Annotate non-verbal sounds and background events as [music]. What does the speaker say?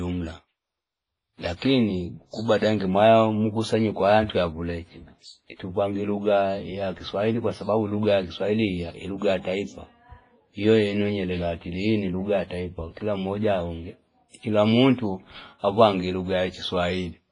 ujumla kikini ngi mwaya mkusanyiko wa yantu yavule ituvyanga iluga ya kiswahili kwa sababu iluga ya kiswahili ali iluga ya taifa ni aino [unintelligible] nyerere watile chila muntu auwanga iluga ya chiswahili.